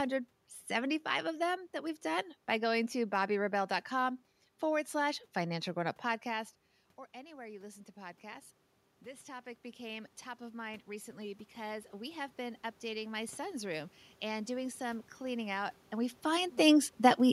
175 of them that we've done by going to bobbirebell.com forward slash financial grown up podcast or anywhere you listen to podcasts. This topic became top of mind recently because we have been updating my son's room and doing some cleaning out, and we find things that we